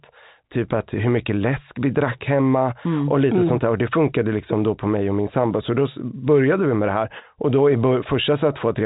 typ att hur mycket läsk vi drack hemma mm. och lite mm. sånt där. Och det funkade liksom då på mig och min sambo. Så då började vi med det här. Och då i första så här två, tre